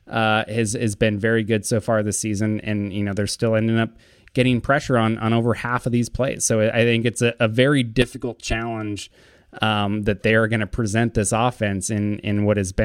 uh, has has been very good so far this season, and you know they're still ending up getting pressure on on over half of these plays. So I think it's a, a very difficult challenge um, that they are going to present this offense in in what has